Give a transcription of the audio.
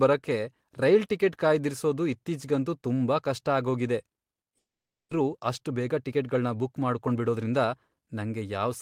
ಬರಕ್ಕೆ rail ticket ಕಾಯ್ದಿರ್ಸೋದು ಇತ್ತೀಚ್ಗಂತೂ ತುಂಬಾ ಕಷ್ಟ ಆಗೋಗಿದೆ. ಎಲ್ರೂ ಅಷ್ಟ್ ಬೇಗ ಟಿಕೆಟ್ಗಳ್ನ ಬುಕ್ ಮಾಡ್ಕೊಂಡ್ಬಿಡೋದ್ರಿಂದ ನಂಗೆ ಯಾವ್